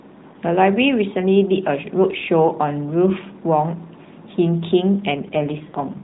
The Library recently did A roadshow on Ruth Wong Hie King and Alice Ong